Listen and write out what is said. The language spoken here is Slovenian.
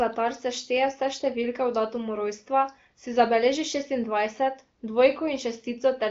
zlatar sešteje vse številke v datumu rojstva, si zabeleži šestindvajset, dvojko in šestico